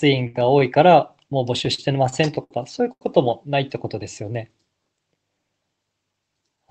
員が多いから、もう募集してませんとか、そういうこともないってことですよね。